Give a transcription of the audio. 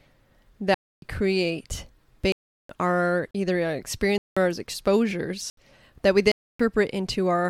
that create based our either our experience or our exposures that we then interpret into our